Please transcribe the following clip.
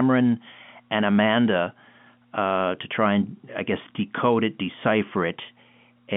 Cameron and Amanda uh, to try and, I guess, decode it, decipher it,